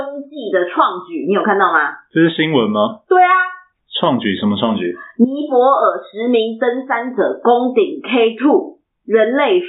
冬季的创举，你有看到吗？这是新闻吗？对啊，创举什么创举？尼泊尔十名登山者攻顶 K two，人类